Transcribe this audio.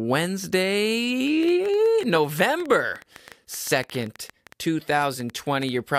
Wednesday, November 2nd, 2020. You're